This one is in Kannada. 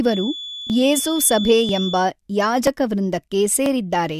ಇವರು ಯೇಸು ಸಭೇ ಎಂಬ ಯಾಜಕ ವೃಂದಕ್ಕೆ ಸೇರಿದ್ದಾರೆ.